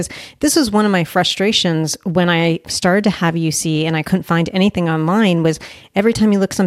this was one of my frustrations when I started to have UC and I couldn't find anything online. Was every time you look something